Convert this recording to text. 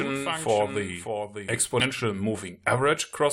function for the exponential moving average